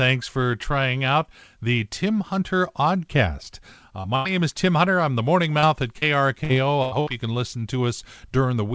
thanks for trying out the Tim Hunter Oddcast. Uh, my name is Tim Hunter. I'm the morning mouth at KRKO. I hope you can listen to us during the